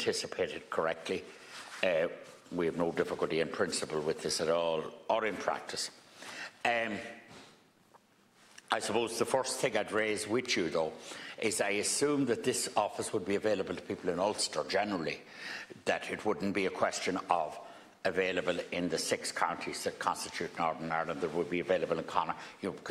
anticipated correctly. Uh, we have no difficulty in principle with this at all, or in practice. Um, I suppose the first thing I'd raise with you, though, is I assume that this office would be available to people in Ulster generally, that it wouldn't be a question of available in the six counties that constitute Northern Ireland, that would be available in Connacht, you know, because